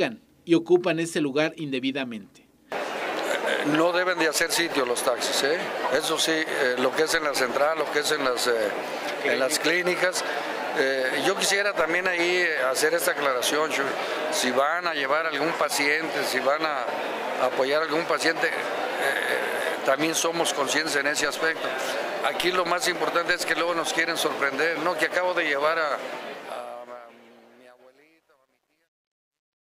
y ocupan ese lugar indebidamente no deben de hacer sitio los taxis, ¿eh? eso sí, eh, lo que es en la central, lo que es en las, eh, en las clínicas. yo quisiera también ahí hacer esta aclaración, si van a llevar algún paciente, si van a apoyar algún paciente, también somos conscientes en ese aspecto aquí lo más importante es que luego nos quieren sorprender, ¿no? Que acabo de llevar a, mi abuelita o a mi tía y ese